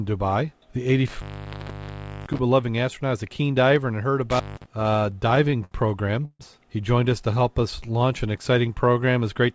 Dubai. The loving astronaut is a keen diver and heard about uh, diving programs. He joined us to help us launch an exciting program. It's great